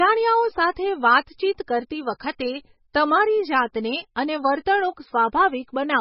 અજાણ્યાઓ સાથે વાતચીત કરતી વખતે તમારી જાતને અને વર્તણૂક સ્વાભાવિક બનાવો.